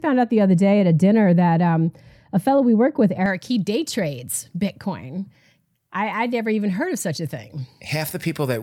found out the other day at a dinner that um a fellow we work with, Eric, he day trades Bitcoin. I, I'd never even heard of such a thing. Half the people that